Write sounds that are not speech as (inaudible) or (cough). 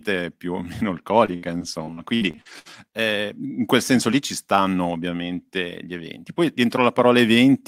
più o (laughs) meno alcoliche insomma quindi eh, in quel senso lì ci stanno ovviamente gli eventi poi dentro la parola eventi